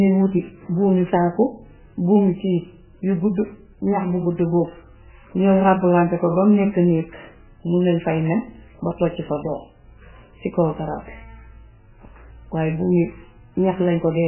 wuti buumi saaku buumi kii yu guddu, ñax bu guddu boobu, ñów ràbblaante ko bam nekk néeg. Mun nañ faay nen ba toj fa doom si kow garab bi. Waaye buum yi, ñax lañ ko dee